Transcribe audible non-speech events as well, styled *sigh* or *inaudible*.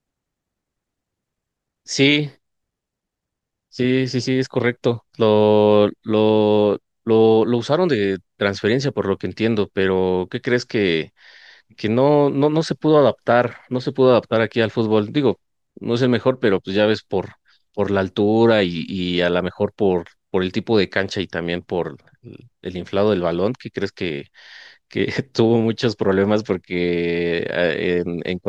sí, sí, sí, sí, es correcto. Lo, lo, lo, lo usaron de transferencia, por lo que entiendo, pero ¿qué crees que, que no, no, no se pudo adaptar? No se pudo adaptar aquí al fútbol. Digo, no es el mejor, pero pues ya ves por, por la altura y, y a lo mejor por, por el tipo de cancha y también por el inflado del balón. ¿Qué crees que que *laughs* tuvo muchos problemas porque eh, en, en